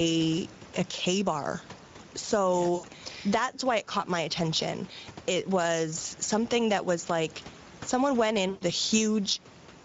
a a KA-BAR. So yeah. that's why it caught my attention. It was something that was like someone went in a huge